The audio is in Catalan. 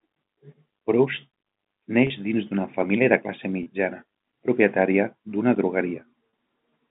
Proust neix dins d'una família de classe mitjana, propietària d'una drogueria.